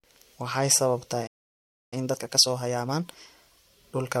Waxay sababtaa in dadka ka soo hayaamaan dhulka